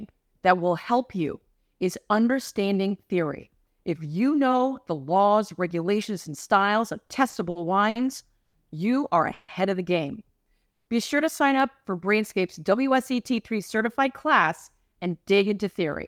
that will help you is understanding theory. If you know the laws, regulations, and styles of testable wines, you are ahead of the game. Be sure to sign up for Brainscape's WSET3 certified class and dig into theory.